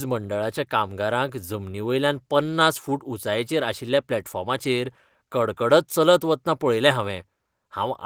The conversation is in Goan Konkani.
मंडळाच्या कामगारांक जमनी वयल्यान पन्नास फूट उंचायेचेर आशिल्ल्या प्लॅटफॉर्माचेर कडकडत चलत वतना पळयले हांवें. हांव